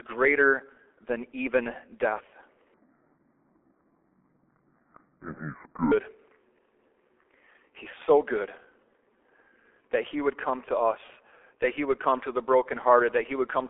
greater than even death and He's good. He's so good that He would come to us, that He would come to the brokenhearted, that He would come